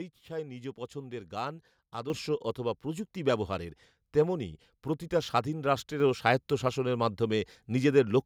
ইচ্ছায় নিজ পছন্দের গান, আদর্শ অথবা প্রযুক্তি ব্যবহারের, তেমনই প্রতিটা স্বাধীন রাষ্ট্রেরও স্বায়ত্তশাসনের মাধ্যমে নিজেদের